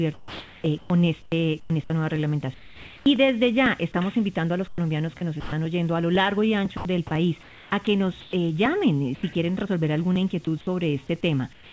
cubiertos eh, con, este, con esta nueva reglamentación. Y desde ya estamos invitando a los colombianos que nos están oyendo a lo largo y ancho del país a que nos eh, llamen si quieren resolver alguna inquietud sobre este tema.